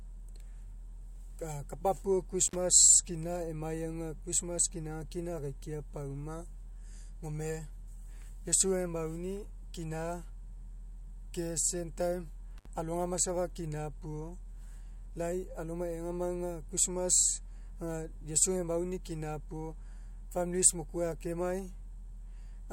kapapuo christmas kina emai aga christmas kina aga kina akaikiai pauma gome iesu emauni kina ke same time alogama kina puo lai alomai egama aga christmas aga iesu ega mauni kina puo familis mokuai akemai